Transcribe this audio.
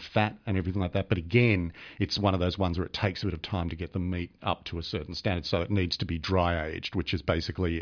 fat and everything like that. But again, it's one of those ones where it takes a bit of time to get the meat up to a certain standard. So it needs to be dry aged, which is basically